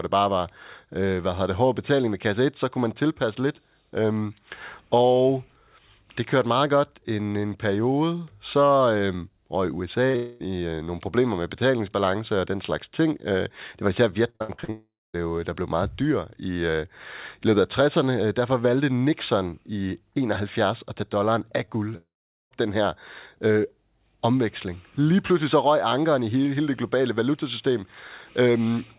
det bare var, øh, hvad hedder det, hård betaling med kasse 1, så kunne man tilpasse lidt. Øhm, og det kørte meget godt en, en periode, så... Øh, røg USA i øh, nogle problemer med betalingsbalance og den slags ting. Øh, det var især Vietnamkrigen, blev, øh, der blev meget dyr i, øh, i løbet af 60'erne. Øh, derfor valgte Nixon i 71 at tage dollaren af guld, den her øh, omveksling. Lige pludselig så røg ankeren i hele, hele det globale valutasystem, øhm,